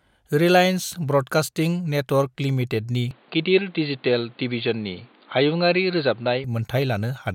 Reliance broadcasting network लिमिटेडनि गिदिर digital डिवीजननि हायुङारि रोजाबनाय मोनथाइ लानो